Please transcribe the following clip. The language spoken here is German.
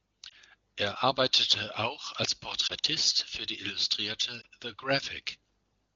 Er arbeitete auch als Porträtist für die Illustrierte The Graphic.